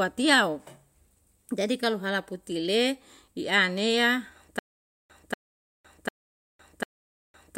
amakuwatiyao. Jadi kalu hala putile, i aneya